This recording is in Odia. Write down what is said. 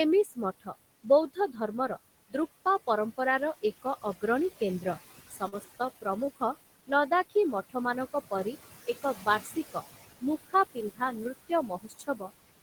ହେମିସ୍ ମଠ, ବୌଦ୍ଧ ଧର୍ମର ଦୃକ୍‌ପା ପରମ୍ପରାର ଏକ ଅଗ୍ରଣୀ କେନ୍ଦ୍ର, ସମସ୍ତ ପ୍ରମୁଖ ଲଦାଖୀ ମଠମାନଙ୍କ ପରି ଏକ ବାର୍ଷିକ ମୁଖାପିନ୍ଧା ନୃତ୍ୟ ମହୋତ୍ସବ ଆୟୋଜନ